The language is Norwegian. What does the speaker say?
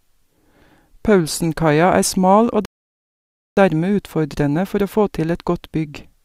Paulsenkaia er smal og dermed utfordrende for å få til et godt bygg.